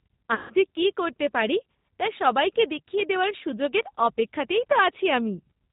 যে কি করতে পারি তা সবাইকে দেখিয়ে দেওয়ার সুযোগের অপেক্ষাতেই তো আছি আমি।